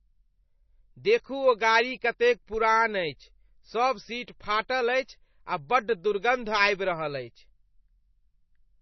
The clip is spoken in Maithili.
देखू ओ गाड़ी कतेक पुरान अछि। सभ सीट फाटल अछि आ बड्ड दुर्गन्ध आबि रहल अछि।